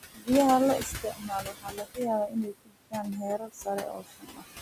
Biyaha la isticmaalo waxaa laga yaabaa inay ku jiraan heerar sare oo sun ah.